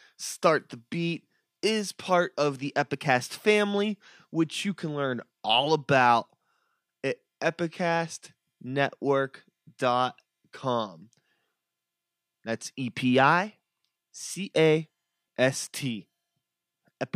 Start the Beat is part of the Epicast family, which you can learn all about at epicastnetwork.com. EPicast.com. That's E P I C A S T.